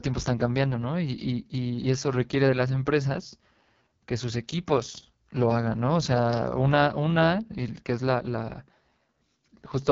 tiempo están cambiando, ¿no? Y, y, y eso requiere de las empresas que sus equipos lo hagan, ¿no? O sea, una, una que es la, la justo